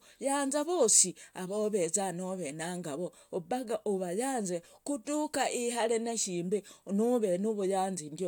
yanza vosi avoveza nove nanga voo. paka uvayanze kutura ihare nashimbe. Nuvaa nuvuyanzi ndio